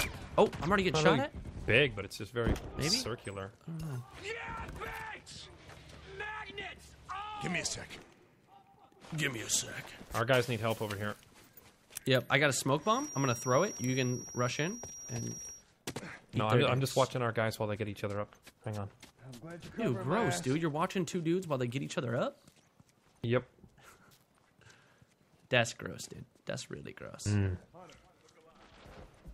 Oh, I'm already getting shot at? Big, but it's just very Maybe? circular. Yeah, bitch! Magnets! Oh! Give me a sec. Give me a sec. Our guys need help over here. Yep, I got a smoke bomb. I'm gonna throw it. You can rush in and no, I'm, I'm, just watching our guys while they get each other up. Hang on. I'm glad you Ew, gross, dude. You're watching two dudes while they get each other up? Yep. That's gross, dude. That's really gross. Mm.